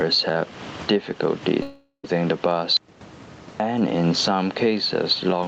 had difficulty boarding the bus and in some cases long